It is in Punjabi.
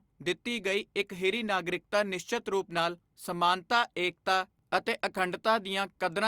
ਦਿੱਤੀ ਗਈ ਇਕਹਿਰੀ ਨਾਗਰਿਕਤਾ ਨਿਸ਼ਚਤ ਰੂਪ ਨਾਲ ਸਮਾਨਤਾ ਏਕਤਾ ਅਤੇ ਅਖੰਡਤਾ ਦੀਆਂ ਕਦਰਾਂ